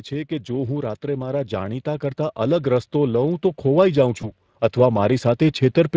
છે કે જો હું રાત્રે મારા જાણીતા કરતાં અલગ રસ્તો લઉં તો ખોવાઈ જાઉં અથવા મારી સાથે છેતરપિંડી